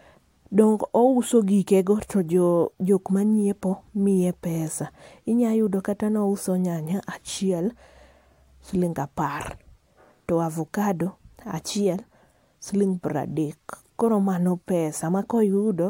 donge ouso gike go to jok manyiepo miye pesa. Inyayudo kata ni ouso nyanya achiel siling apar. To avokado achiel siling piero adek. Koro mano pesa ma ka oyudo,